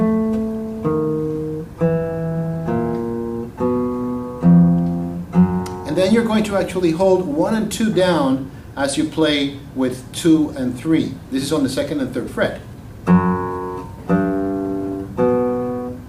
And then you're going to actually hold one and two down as you play with two and three. This is on the second and third fret.